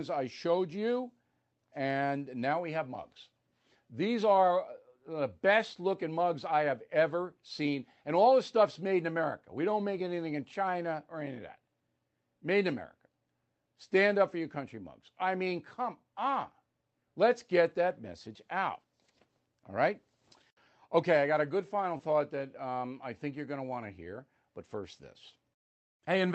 I showed you, and now we have mugs. These are uh, the best looking mugs I have ever seen, and all this stuff's made in America. We don't make anything in China or any of that. Made in America. Stand up for your country mugs. I mean, come on. Let's get that message out. All right? Okay, I got a good final thought that um, I think you're going to want to hear, but first, this. Hey,